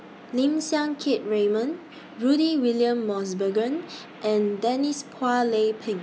Lim Siang Keat Raymond Rudy William Mosbergen and Denise Phua Lay Peng